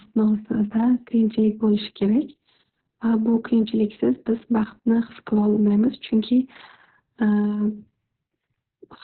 baxtni ortida qiyinchilik bo'lishi kerak. Va bu qiyinchiliksiz biz baxtni his qilaolmaymiz.